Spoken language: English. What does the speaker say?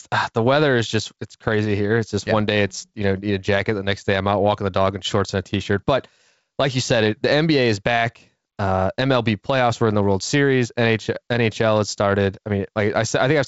ah, the weather is just it's crazy here. It's just yep. one day it's you know need a jacket, the next day I'm out walking the dog in shorts and a t-shirt. But like you said, it, the NBA is back. Uh, MLB playoffs were in the World Series. NH, NHL has started. I mean, like I said, I think I've